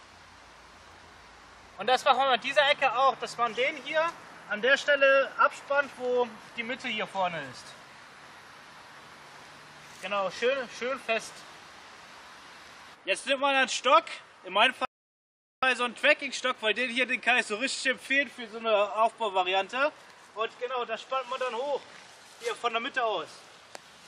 Und das machen wir mit dieser Ecke auch, dass man den hier an der Stelle abspannt, wo die Mitte hier vorne ist. Genau, schön, schön fest. Jetzt nimmt man einen Stock, in meinem Fall so einen Tracking-Stock, weil den hier, den kann ich so richtig empfehlen für so eine Aufbauvariante. Und genau, das spannt man dann hoch, hier von der Mitte aus.